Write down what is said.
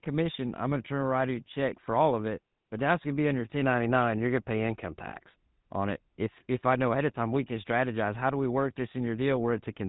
commission, I'm going to turn around you a check for all of it. But now it's going to be under 1099. You're going to pay income tax on it. If if I know ahead of time, we can strategize. How do we work this in your deal where it's a